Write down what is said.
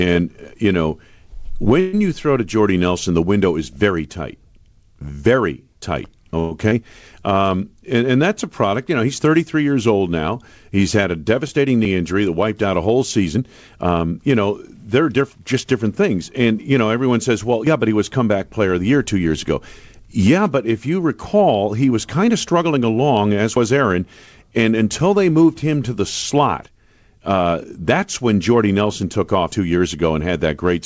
and you know, when you throw to Jordy Nelson, the window is very tight, very tight. Okay, um, and, and that's a product. You know, he's 33 years old now. He's had a devastating knee injury that wiped out a whole season. Um, you know, they're diff- just different things. And you know, everyone says, "Well, yeah, but he was comeback player of the year two years ago." Yeah, but if you recall, he was kind of struggling along, as was Aaron, and until they moved him to the slot. Uh, that's when Jordy Nelson took off two years ago and had that great